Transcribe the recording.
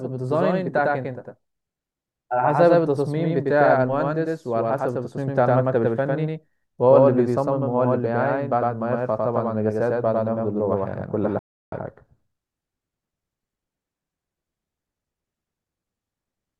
الديزاين بتاعك انت على حسب التصميم بتاع المهندس وعلى حسب التصميم بتاع المكتب الفني وهو اللي بيصمم وهو اللي بيعاين بعد ما يرفع طبعا المقاسات بعد ما ياخد اللوح يعني كل حاجة